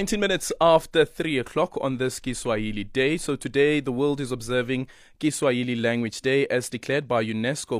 19 minutes after 3 o'clock on this Kiswahili Day. So, today the world is observing Kiswahili Language Day as declared by UNESCO